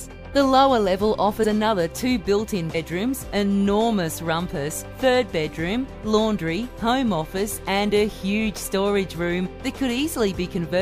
The lower level offers another two built-in bedrooms, enormous rumpus, third bedroom, laundry, home office and a huge storage room that could easily be converted